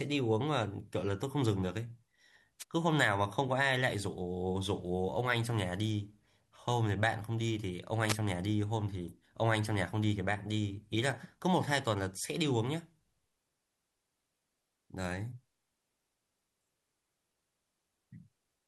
đi uống mà kiểu là tôi không dừng được ấy cứ hôm nào mà không có ai lại rủ rủ ông anh trong nhà đi hôm thì bạn không đi thì ông anh trong nhà đi hôm thì ông anh trong nhà không đi thì bạn đi ý là cứ một hai tuần là sẽ đi uống nhá đấy